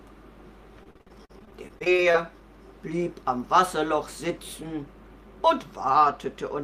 Bär blieb am Wasserloch sitzen und wartete